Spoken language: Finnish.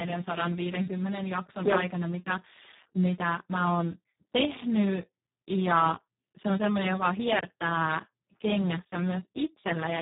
näiden 150 jakson Joo. aikana, mitä, mitä mä oon tehnyt ja se on semmoinen, joka hiertää kengässä myös itsellä ja